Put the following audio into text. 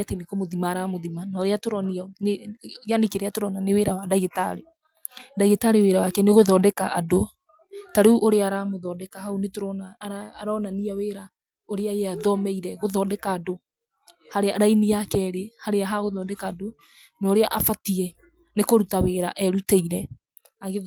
atĩ nĩ kũmũthima ara mũthima na ũrĩa tũronio nĩ, yani kĩrĩa tũrona nĩ wĩra wa ndagĩtarĩ. Ndagĩtarĩ wĩra wake nĩ gũthondeka andũ. Ta rĩu ũrĩa aramũthondeka hau nĩ tũrona aronania wĩra ũrĩa ye athomeire, gũthondeka andũ, harĩa raini yake ĩrĩ, harĩa ha gũthondeka andũ na ũrĩa abatiĩ nĩ kũruta wĩra erutĩire